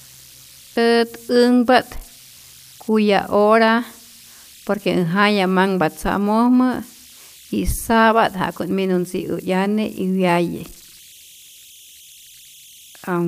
Ät änhpa't kuya hora por que äj jaya manhpa tzamojmä y sa'pa't ja'ku't minu tzi'i 'yane y wyaye,